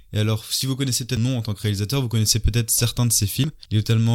et alors, si vous connaissez peut-être nom en tant que réalisateur, vous connaissez peut-être certains de ses films. Il est notamment